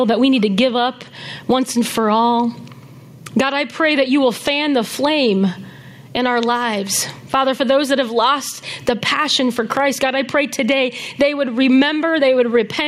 that we need to give up once and for all. God, I pray that you will fan the flame in our lives. Father, for those that have lost the passion for Christ, God, I pray today they would remember, they would repent,